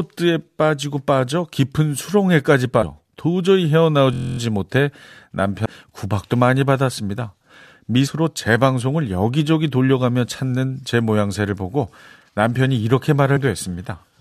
트로트에 빠지고 빠져 깊은 수렁에까지 빠져 도저히 헤어나오지 못해 남편한테 구박도 많이 받았습니다. 미스터 트롯 재방송을 여기저기 돌려가며 찾는 제 모양새를 보고 남편이 이렇게 말할 정도였습니다.